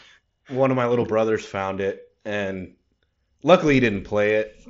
one of my little brothers found it, and luckily he didn't play it.